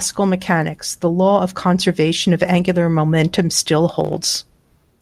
mechanics, the law of conservation of angular momentum still holds.